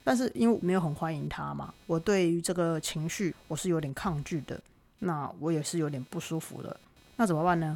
但是因为没有很欢迎他嘛，我对于这个情绪我是有点抗拒的，那我也是有点不舒服的，那怎么办呢？